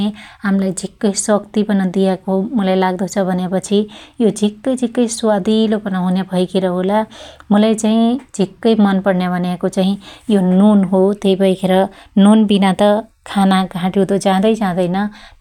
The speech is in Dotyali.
हाम्लाई झिक्कै शक्त्ति पन दियाको मलाई लाग्दो छ भन्यापछि यो झिक्कै झीक्कै स्वादिलो पन हुन्या भैखेर होला मुलाई चाहि झिक्कै मन पणन्या भन्याको चाइ यो नुन हो त्यई भैखेर नुन बिनात खाना घाटीउदो जादई जादैन